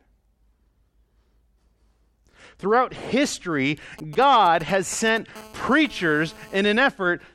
Throughout history, God has sent preachers in an effort